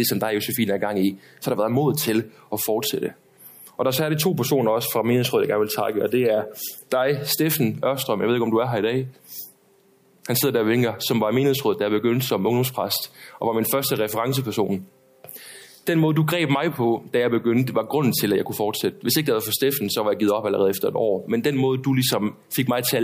det, som der Josefine er gang i, så har der været mod til at fortsætte. Og der er særligt to personer også fra menighedsrådet, jeg gerne vil takke, og det er dig, Steffen Ørstrøm, jeg ved ikke, om du er her i dag. Han sidder der og vinker, som var i menighedsrådet, der begyndte som ungdomspræst, og var min første referenceperson. Den måde, du greb mig på, da jeg begyndte, var grunden til, at jeg kunne fortsætte. Hvis ikke det havde for Steffen, så var jeg givet op allerede efter et år. Men den måde, du ligesom fik mig til at